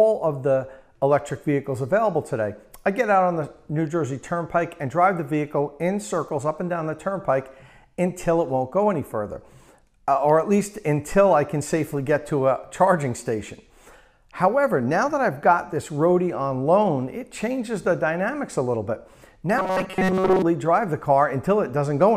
all of the electric vehicles available today. I get out on the New Jersey Turnpike and drive the vehicle in circles up and down the turnpike until it won't go any further, uh, or at least until I can safely get to a charging station. However, now that I've got this roadie on loan, it changes the dynamics a little bit. Now I can literally drive the car until it doesn't go